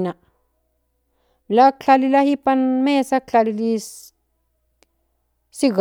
melahuak tlalia nipan mesa talilis